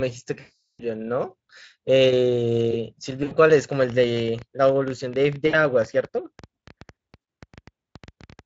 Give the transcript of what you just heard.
me dijiste que Silvion, ¿no? Eh, Silvion, ¿cuál es? Como el de la evolución de, de agua, ¿cierto?